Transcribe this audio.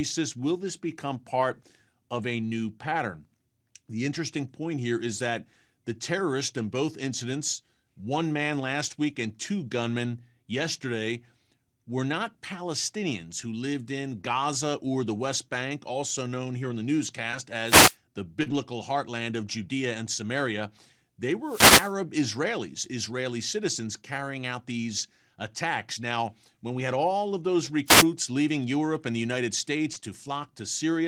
ISIS? Will this become part of a new pattern? The interesting point here is that the terrorist in both incidents, one man last week and two gunmen yesterday, were not Palestinians who lived in Gaza or the West Bank, also known here in the newscast as the biblical heartland of Judea and Samaria, they were Arab Israelis, Israeli citizens carrying out these attacks. Now, when we had all of those recruits leaving Europe and the United States to flock to Syria